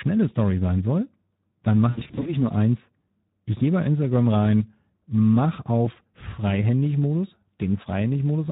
schnelle Story sein soll, dann mache ich wirklich nur eins. Ich gehe bei Instagram rein, mache auf Freihändig-Modus, den Freihändig-Modus